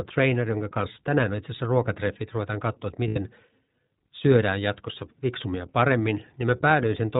trainer, jonka kanssa tänään on itse asiassa ruokatreffit, ruvetaan katsoa, että miten syödään jatkossa viksumia paremmin, niin mä päädyin sen